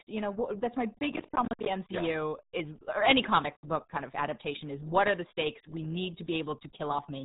you know that's my biggest problem with the mcu yeah. is or any comic book kind of adaptation is what are the stakes we need to be able to kill off main